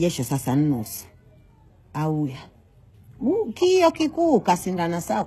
rejesho sasa nnusu auya kio kikuu kasinda nasaa